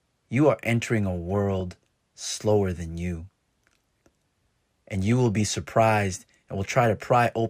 You are entering a world slower than you. And you will be surprised and will try to pry